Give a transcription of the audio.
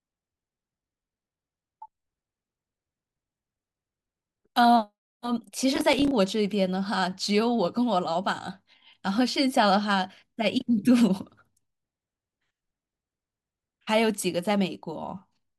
嗯嗯，其实，在英国这边的话，只有我跟我老板，然后剩下的话在印度，还有几个在美国。